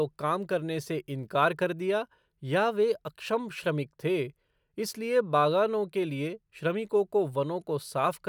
तो काम करने से इनकार कर दिया या वे अक्षम श्रमिक थे, इसलिए बागानों के लिए श्रमिकों को वनों को साफ